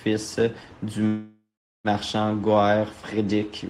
fils du marchand Georg Friedrich